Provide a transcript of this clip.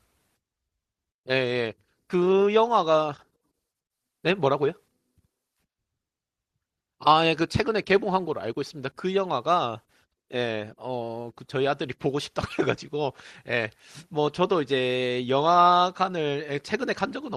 예, 예. 그 영화가, 네, 뭐라고요? 아, 예, 그 최근에 개봉한 걸로 알고 있습니다. 그 영화가 예, 어, 그 저희 아들이 보고 싶다고 해가지고 예, 뭐 저도 이제 영화관을 예, 최근에 간 적은